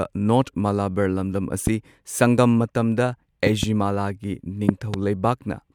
north Malabar ꯂꯝꯗꯝ ꯑꯁꯤ ꯁꯪꯒꯝ ꯃꯇꯝꯗ ꯑꯦꯖꯤꯃꯥꯂꯥꯒꯤ ꯅꯤꯡꯊꯧ ꯂꯩꯕꯥꯛꯅ